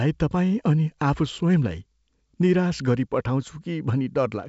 तपाईँ अनि आफू स्वयंलाई निराश गरिपठाउँछु कि भनी डर